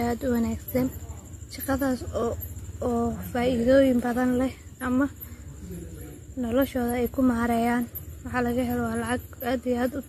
in korontada laga jaro meesha laga